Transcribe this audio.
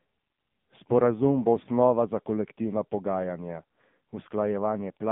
Sporazum bo osnova za kolektivna pogajanja, usklajevanje